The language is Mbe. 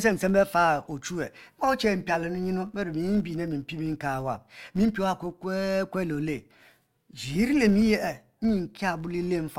sen befa ochuwue nue mpia linu nyinu berue mi mbi yin ayi mi mpie nka wab mi mpie ewah kue kue kue le oley yi ri le mi yiye eh nyi nkibo li ley